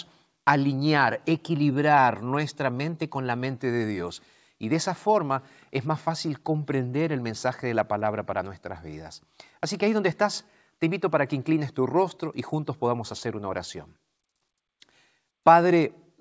alinear, equilibrar nuestra mente con la mente de Dios. Y de esa forma es más fácil comprender el mensaje de la palabra para nuestras vidas. Así que ahí donde estás, te invito para que inclines tu rostro y juntos podamos hacer una oración. Padre,